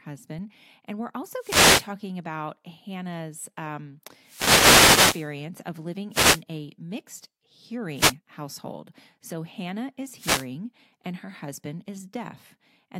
husband. And we're also going to be talking about Hannah's um, unique experience of living in a mixed hearing household. So Hannah is hearing and her husband is deaf. And